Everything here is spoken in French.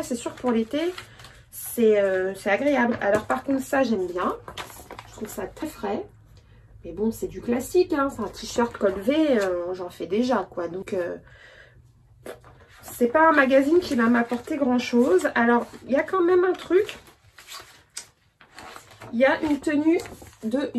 c'est sûr, pour l'été, c'est agréable. Alors, par contre, ça, j'aime bien. Je trouve ça très frais. Mais bon, c'est du classique, hein. c'est un t-shirt colvé, euh, j'en fais déjà, quoi. Donc, euh, c'est pas un magazine qui va m'apporter grand-chose. Alors, il y a quand même un truc. Il y a une tenue de